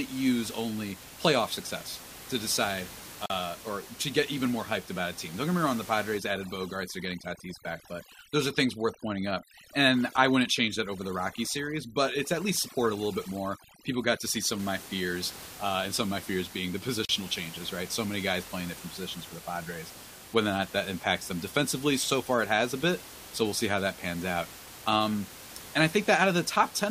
use only playoff success to decide uh, or to get even more hyped about a team. Don't get me wrong, the Padres added Bogaerts, they're getting Tatis back, but those are things worth pointing up. And I wouldn't change that over the Rocky series, but it's at least support a little bit more. People got to see some of my fears, uh, and some of my fears being the positional changes, right? So many guys playing different positions for the Padres, whether or not that impacts them defensively. So far, it has a bit, so we'll see how that pans out. Um, and I think that out of the top 10,